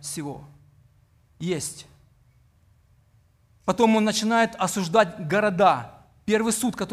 сего. Есть. Потом он начинает осуждать города. Первый суд, который